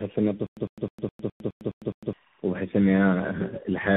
بحس ان انا الطفل وبحس ان هي الحاد